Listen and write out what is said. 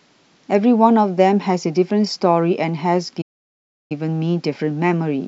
every one of them has a different story and has given me different memories